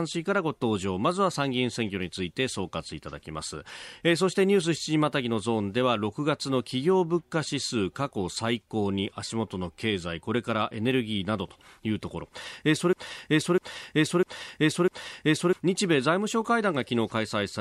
過ぎからご登場まずは参議院選挙について総括いただきます、えー、そしてニュース7時またぎのゾーンでは6月の企業物価指数過去最高に足元の経済これからエネルギーなどというところえそれ日米財務省会談が昨日開催さ